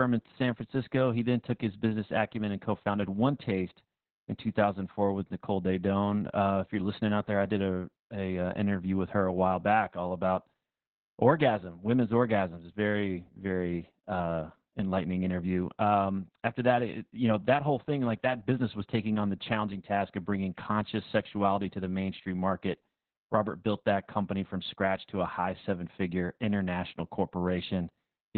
firm in San Francisco, he then took his business acumen and co founded One Taste in 2004 with Nicole Daedone. Uh, if you're listening out there, I did a, a uh, interview with her a while back all about orgasm, women's orgasms is very, very uh, enlightening interview. Um, after that, it, you know, that whole thing, like that business was taking on the challenging task of bringing conscious sexuality to the mainstream market. Robert built that company from scratch to a high seven figure international corporation. He